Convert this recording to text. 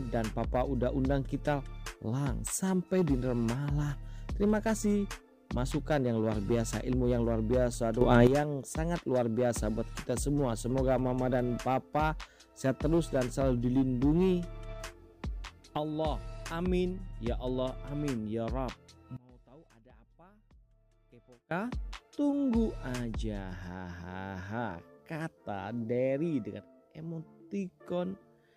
dan Papa udah undang kita lang sampai di malah. Terima kasih masukan yang luar biasa, ilmu yang luar biasa, doa yang sangat luar biasa buat kita semua. Semoga mama dan papa Sehat terus dan selalu dilindungi Allah. Amin. Ya Allah, amin. Ya Rab. Mau tahu ada apa? Kepoka? Tunggu aja. Hahaha. Kata Derry dengan emoticon